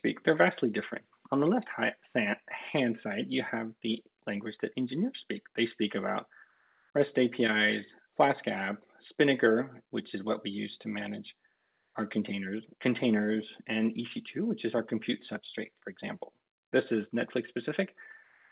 speak, they're vastly different. On the left hand side, you have the language that engineers speak. They speak about REST APIs, Flask app, Spinnaker, which is what we use to manage our containers, containers, and EC2, which is our compute substrate, for example. This is Netflix specific,